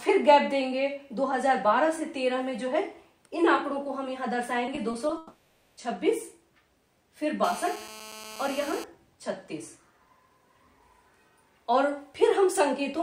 फिर गैप देंगे 2012 से 13 में जो है इन आंकड़ों को हम यहाँ दर्शाएंगे 226 फिर बासठ और यहाँ 36 और फिर हम संकेतों